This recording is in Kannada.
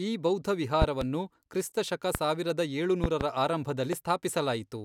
ಈ ಬೌದ್ಧವಿಹಾರವನ್ನು ಕ್ರಿಸ್ತ ಶಕ ಸಾವಿರದ ಏಳುನೂರರ ಆರಂಭದಲ್ಲಿ ಸ್ಥಾಪಿಸಲಾಯಿತು.